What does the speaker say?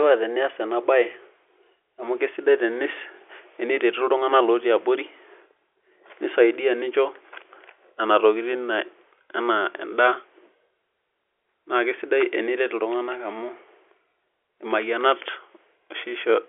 enias enabae amu kesidai teniretu ltunganak otii abori nisaidia nincho nona tokitin naijo endaa na kesidai eniret ltunganak amu mayianat